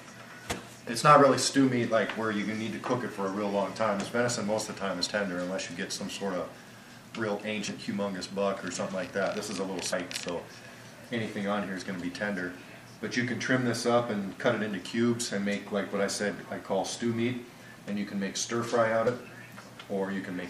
it's not really stew meat like where you need to cook it for a real long time. This venison most of the time is tender unless you get some sort of real ancient humongous buck or something like that. This is a little spike, so anything on here is going to be tender. But you can trim this up and cut it into cubes and make like what I said I call stew meat. And you can make stir fry out it or you can make